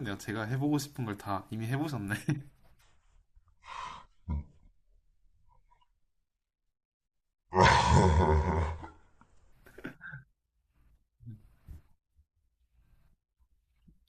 제가 해보고 싶은 걸 다 이미 해보셨네.